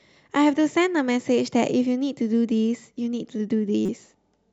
I have to send the message that if you need to do this you need to do this